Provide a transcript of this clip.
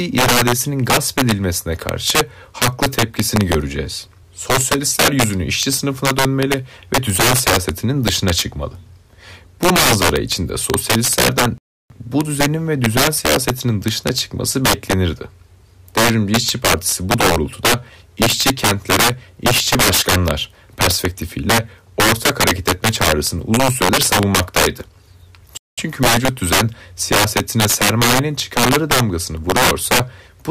iradesinin gasp edilmesine karşı haklı tepkisini göreceğiz. Sosyalistler yüzünü işçi sınıfına dönmeli ve düzen siyasetinin dışına çıkmalı. Bu manzara içinde sosyalistlerden bu düzenin ve düzen siyasetinin dışına çıkması beklenirdi. Devrimci İşçi Partisi bu doğrultuda işçi kentlere, işçi başkanlar perspektifiyle ortak hareket etme çağrısını uzun süredir savunmaktaydı. Çünkü mevcut düzen siyasetine sermayenin çıkarları damgasını vuruyorsa bu